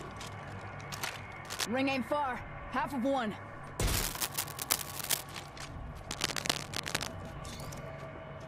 Ring ain't far. Half of one.